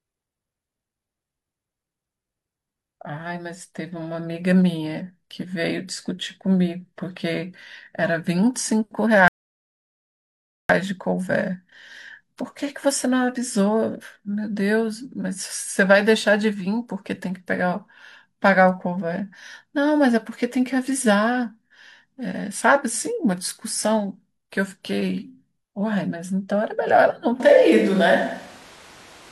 Ai, mas teve uma amiga minha que veio discutir comigo, porque era 25 reais de couvé. Por que que você não avisou? Meu Deus, mas você vai deixar de vir porque tem que pegar, pagar o couvé. Não, mas é porque tem que avisar. É, sabe, assim, uma discussão que eu fiquei, uai, mas então era melhor ela não ter ido, né?